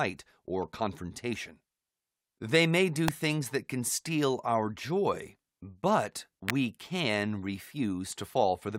fight or confrontation. They may do things that can steal our joy but we can refuse to fall for the